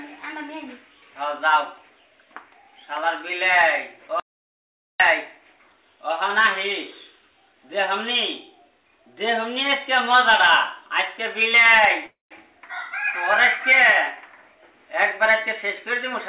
আনা নেই যাও যাও শালার বিলাই ও ও না হিস দে হামনি দে হামনি আজকে মজাটা আজকে বিলাই ওর আজকে একবার আজকে শেষ করে দিব